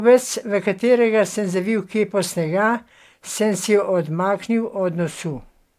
Robec, v katerega sem zavil kepo snega, sem si odmaknil od nosu.